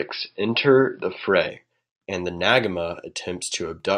enter the fray, and the Nagma attempts to abduct